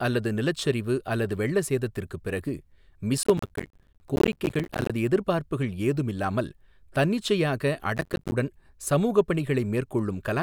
அல்லது நிலச்சரிவு அல்லது வெள்ள சேதத்திற்குப் பிறகு, மிஸோ மக்கள் கோரிக்கைகள் அல்லது எதிர்பார்ப்புகள் ஏதும் இல்லாமல் தன்னிச்சையாக அடக்கத்துடன் சமூகப் பணிகளை மேற்கொள்ளும்